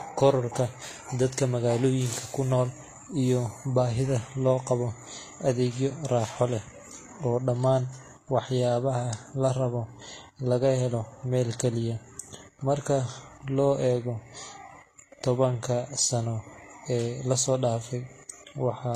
kororka dadka magaalooyinka ku nool, iyo baahida loo qabo adeegyo raaxo leh oo dhammaan waxyaabaha la rabo laga helo meel kaliya. Marka loo eego tobanka sano ee la soo dhaafay, waxaa